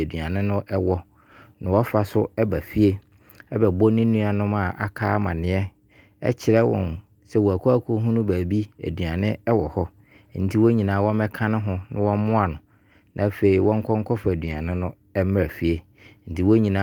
a aduane no wɔ. Na afa so aba fie, bɛbɔ ne nnuanom a aka amanneɛ. Kyerɛ wɔn sɛ wakɔ hunu baabi a aduane wɔ hɔ. Nti wɔn nyinaa mɛka ne ho na wɔmmoa no. Na afei, wɔnkɔ nkɔ fa aduane no mmra fie. Ɛnti wɔn nyinaa